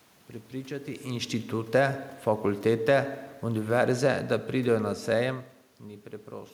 Prepričati inštitute, fakultete, univerze, da pridejo na sejem, ni preprosto.